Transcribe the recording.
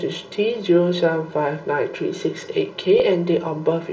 IS T Zero seven five nine three six eight K and Date of birth IS